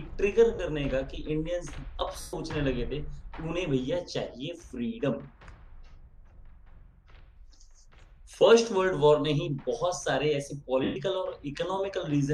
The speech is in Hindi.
ट्रिगर करने का कि इंडियंस अब सोचने लगे थे उन्हें भैया चाहिए फ्रीडम फर्स्ट वर्ल्ड वॉर ने ही बहुत सारे ऐसे पॉलिटिकल और इकोनॉमिकल रीजन